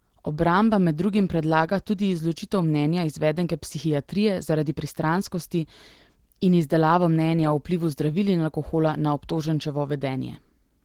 Obramba med drugim predlaga tudi izločitev mnenja izvedenke psihiatrije zaradi pristranskosti in izdelavo mnenja o vplivu zdravil in alkohola na obtoženčevo vedenje.